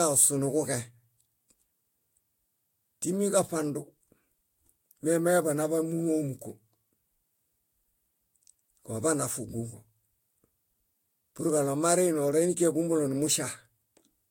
kuñaossu nuġuġẽ timiġaṗandu memañaḃanaḃay múlomuko. Oḃanafugu purġaɭo mareiniore níkiġaḃombolõ numuŝa.